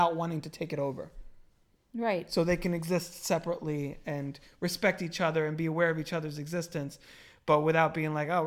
wanting to take it over. Right. So they can exist separately and respect each other and be aware of each other's existence, but without being like, oh,